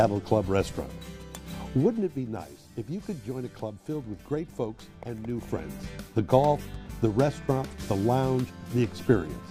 Saddle Club restaurant. Wouldn't it be nice if you could join a club filled with great folks and new friends? The golf, the restaurant, the lounge, the experience.